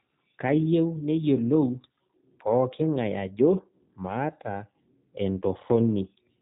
kayieu neyiolou pooking'ae ajo maata entorroni